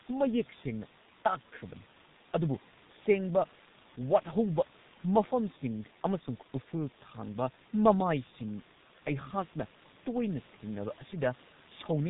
ꯃꯌꯦꯛ ꯁꯦꯡꯅ ꯇꯥꯛꯈ꯭ꯔꯕꯅꯤ ꯑꯗꯨꯕꯨ ꯁꯦꯡꯕ ꯋꯥꯠꯍꯧꯕ ꯃꯐꯝꯁꯤꯡ ꯑꯃꯁꯨꯡ ꯎꯐꯨꯜ ꯊꯥꯡꯕ ꯃꯃꯥꯏꯁꯤꯡ ꯑꯩꯍꯥꯛꯅ ꯇꯣꯏꯅ ꯊꯦꯡꯅꯕ ꯑꯁꯤꯗ ꯁꯥꯎꯅꯤꯡꯈꯤ